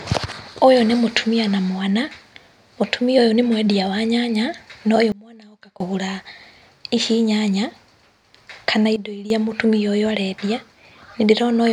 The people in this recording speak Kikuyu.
Ũyũ nĩ mũtumia na mwana. Mũtumia ũyũ nĩ mwendia wa nyanya, na ũyũ mwana oka kũgũra ici nyanya, kana indo iria mũtumia ũyũ arendia. Nĩ ndĩrona ũyũ